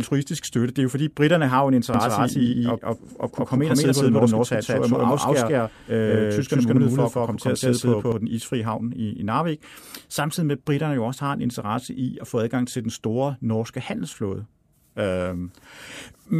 altruistisk støtte. Det er jo fordi, britterne har jo en interesse i at, at kunne komme ind og sidde på det norske territorium og afskære øh, tyskerne mulighed for at kunne komme til at sidde på, på den isfri havn i, i Narvik. Samtidig med, at britterne jo også har en interesse i at få adgang til den store norske handelsflåde. Øh.